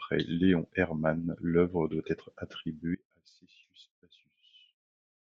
Léon Herrmann, l'œuvre doit être attribuée